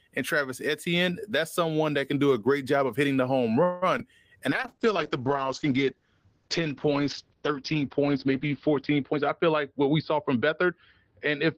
and Travis Etienne, that's someone that can do a great job of hitting the home run. And I feel like the Browns can get 10 points, 13 points, maybe 14 points. I feel like what we saw from Beathard and if